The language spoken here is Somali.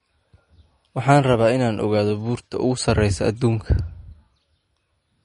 Waxaan rabaa inaan ogaado buurta ugu sareysa aduunka